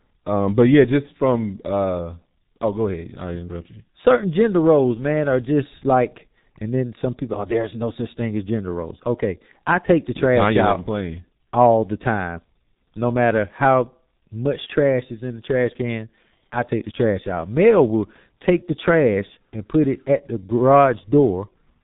Um, but yeah, just from uh, oh, go ahead. I interrupted you. Certain gender roles, man, are just like, and then some people, oh, there's no such thing as gender roles. Okay, I take the trash the out all the time, no matter how much trash is in the trash can. I take the trash out. Mel will take the trash and put it at the garage door,